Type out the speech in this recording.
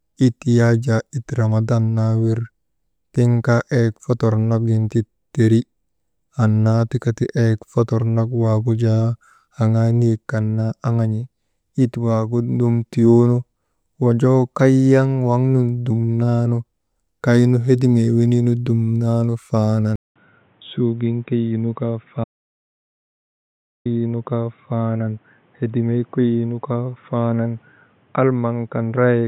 It yak ramadan naa wir tiŋ kaa eyek fotor nagin ti teri, annaa tikati eyek fotor nak waagu jaa niyek kan naa aŋan̰i. It waagu dum tiyoonu wojoo kayaŋ waŋ nun dumnaanu kaynu hedimee yeniinu dumnaanu faanan, sugin keyiinu kaa faanan, keyii nu kaa faanan, hedimey keyiinu kaa faanan, almaŋ kan rayee